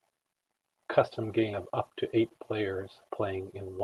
Custom games have up to eight players playing in